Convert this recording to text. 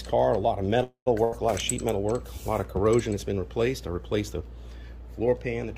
car. A lot of metal work, a lot of sheet metal work, a lot of corrosion that's been replaced. I replaced the floor pan, the